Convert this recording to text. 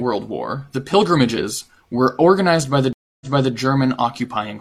World War the pilgrimages were organised by the German occupying